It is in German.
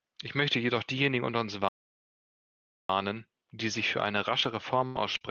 Ich möchte jedoch diejenigen unter uns warnen, die sich für eine rasche Reform aussprechen.